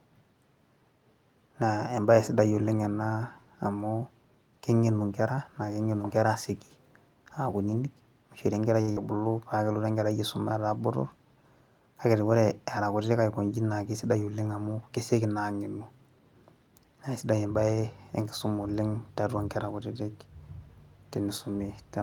na ebae sidai oleng ena amu keng'enu inkera naa kengenu nkera aasioki, aakunini. kishori enkerai ebulu paa kelotu enkerai aisuma etaa botor. kake ore era kutitik aikoji naa kisidai oleng amu kesioki naa aang'enu. naa isidai ebae enkisuma oleng, tiatua nkera kutitik tenisumi tena